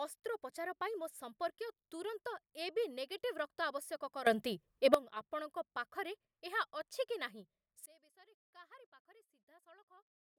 ଅସ୍ତ୍ରୋପଚାର ପାଇଁ ମୋ ସମ୍ପର୍କୀୟ ତୁରନ୍ତ ଏ ବି ନେଗେଟିଭ୍ ରକ୍ତ ଆବଶ୍ୟକ କରନ୍ତି, ଏବଂ ଆପଣଙ୍କ ପାଖରେ ଏହା ଅଛି କି ନାହିଁ ସେ ବିଷୟରେ କାହାରି ପାଖରେ ସିଧାସଳଖ